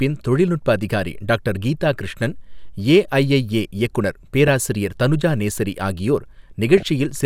தொழில்நுட்ப அதிகாரி doctor Geeta Krishnan, AIIA இயக்குநர் பேராசிரியர் தனுஜா நேசரி ஆகியோர் நிகழ்ச்சியில்